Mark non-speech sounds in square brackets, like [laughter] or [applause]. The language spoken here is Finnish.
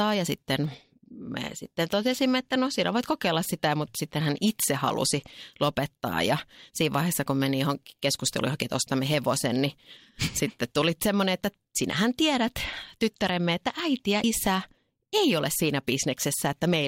ja sitten me sitten totesimme, että no sinä voit kokeilla sitä, mutta sitten hän itse halusi lopettaa ja siinä vaiheessa kun meni johonkin keskusteluun johonkin, että ostamme hevosen, niin [laughs] sitten tuli semmoinen, että sinähän tiedät tyttäremme, että äiti ja isä ei ole siinä bisneksessä, että meillä